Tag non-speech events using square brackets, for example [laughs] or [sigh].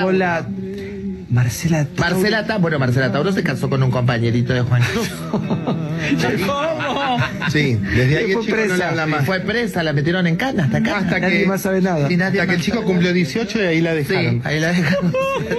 Marcela Tauro. bueno, Marcela Tauro se casó con un compañerito de Juan Cruz. [laughs] ¿Cómo? Sí, desde ahí el presa. no más. Fue presa, la metieron en cana hasta acá. Hasta nadie que, más sabe nada. hasta que el chico cumplió 18 y ahí la dejaron. ahí la dejaron. [laughs]